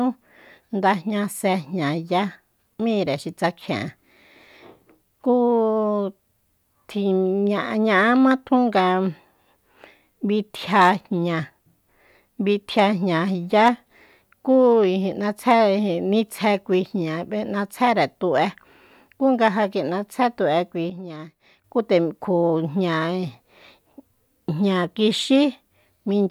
ndajña se jñayá m'íre xi tsakjien'an ku tjiña'ama tjun ga bitjia jña bitjia jñayá kú ijin nitsje ijin nitsje kui jña n'atsere tú'e ku nga ja kin'atsje tu'e kui jña ku te kjo jna jña kixí